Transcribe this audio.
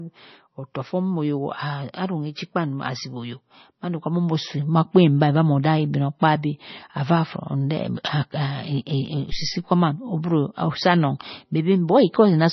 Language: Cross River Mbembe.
bi otok mumoyo aronghe chikpa asi ohyo madoh kahmomo sweet mah kpien bha ovah moh don moh daigbmogkabi avah from dhe esi si kwa maan osah anonh bhe bin okwowazi